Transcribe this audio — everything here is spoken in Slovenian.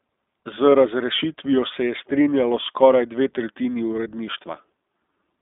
Z razrešitvijo se je strinjalo skoraj dve tretjini uredništva.